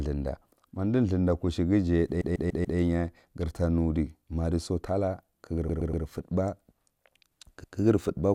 sithgda ma umdi thayda kushe ghi jay eke th’aya gir ta nudi maduso tala ka gir fedbaka gir fedba